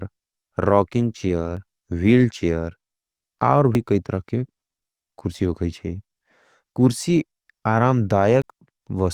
rocking chair, wheelchair और भी कई तरह के कुर्सी होगई ज़े कुर्सी आरामदायक